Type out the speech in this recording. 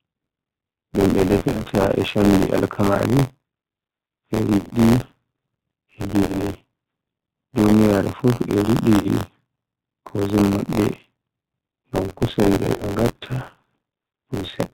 ɗun ɓe defirta e chondi alkamaari e riɗiri e gene, duniyaaru fuf e yiɗi cuisine maɓɓe, ngam kusel ngel ngatta un seɗɗa.